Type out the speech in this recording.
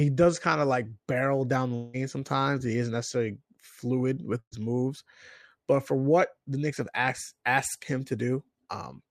he does kind of like barrel down the lane sometimes. He isn't necessarily fluid with his moves, but for what the Knicks have asked asked him to do, um,